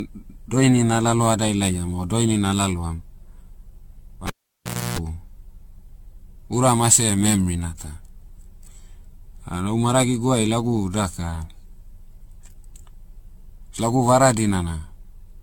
doini na'lalohadai laiam o doini na'laloam, bana lagu, ura mase memrina ta, lau maragiguai lagu daka, lagu vara dinana,